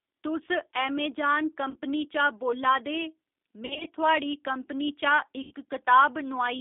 तुस Amazon company चा बोल्ला दे में थुआढ़ी कंपनी चा इक्क कताब नुआई